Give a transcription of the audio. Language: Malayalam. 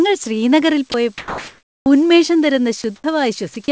ഞങ്ങൾ ശ്രീനഗറിൽ പോയപ്പോ ഉന്മേഷം തരുന്ന ശുദ്ധവായു ശ്വസിക്കാൻ